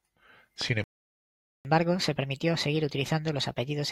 Sin embargo, se permitió seguir utilizando los apellidos